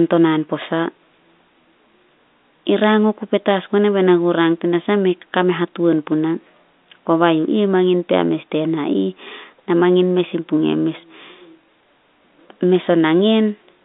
to naan posa. Rang oku petas guana be na ku rang, tanasah mei kakame hatuan puna. Koba yu ih, mangin pea mes tena ih, na mangin mes sin pugun e eh, mes- mes o nangen,